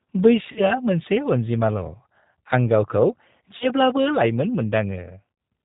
बैसोआ मोनसे अन्जिमाल'। आं गावखौ जेब्लाबो लाइमोन मोनदाङो।